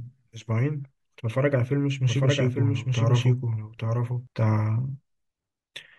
أسبوعين كنت بتفرج على فيلم اسمه سيكو سيكو لو تعرفه بتاع